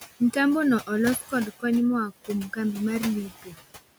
Mtambo no olos kod kony moaa kuom kambi mr lupo.